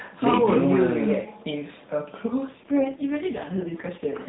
how would you react if a close friend you may need to answer this question